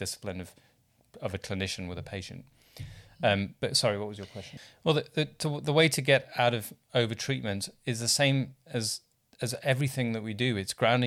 discipline of of a clinician with a patient. Um, but sorry, what was your question? Well, the the, to, the way to get out of over treatment is the same as as everything that we do. It's grounding